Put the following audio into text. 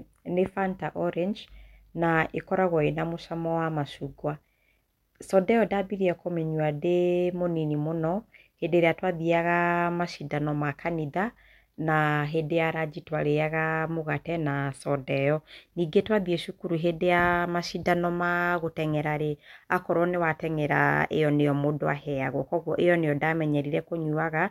nĩ Fanta Orange na ĩkoragwo ĩna mũcamo wa macungwa, cs] Soda ĩyo ndambĩrĩirie kũmĩnyua ndĩ mũnini mũno hĩndĩ ĩrĩa ndathiaga macindano ma kanitha na hĩndĩ ya ranji twarĩaga mũgate na cs] Soda ĩyo, ningĩ twathiĩ cukuru hĩndĩ ya macindano ma gũteng'era rĩ akorwo nĩ wa teng'era ĩyo nĩyo mũndũ aheagwo, kwoguo ĩyo nĩyo ndamenyerire kũnyuaga